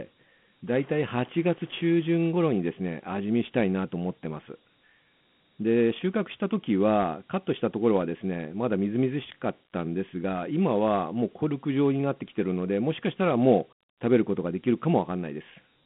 大体8月中旬頃にですね、味見したいなと思ってます。で、収穫した時は、カットしたところはですね、まだみずみずしかったんですが、今はもうコルク状になってきてるので、もしかしたらもう食べることができるかもわかんないです。